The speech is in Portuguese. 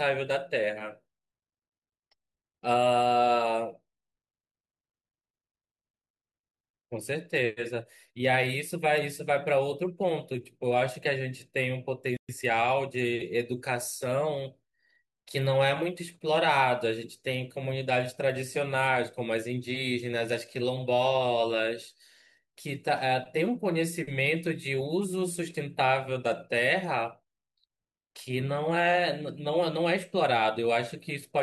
da terra? Ah, com certeza. E aí isso vai, isso vai para outro ponto. Tipo, eu acho que a gente tem um potencial de educação. que não é muito explorado. A gente tem comunidades tradicionais, como as indígenas, as quilombolas, que tá- eh, tem um conhecimento de uso sustentável da terra que não é, n- não, é- não é explorado. Eu acho que isso pode